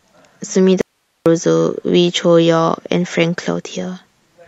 Sumida Haruzo Wee Cho Yaw and Frank Cloutier